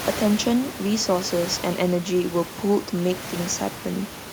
attention resources and energy were pooled to make things happen